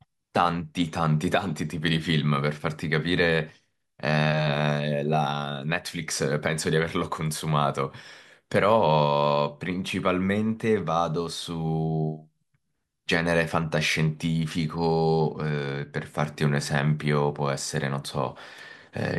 tanti, tanti, tanti tipi di film, per farti capire, eh, la Netflix eh, penso di averlo consumato, però principalmente vado su genere fantascientifico, eh, per farti un esempio, può essere, non so, eh,